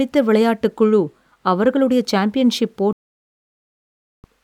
பிடித்த விளையாட்டுக் குழு அவர்களுடைய சாம்பியன்ஷிப்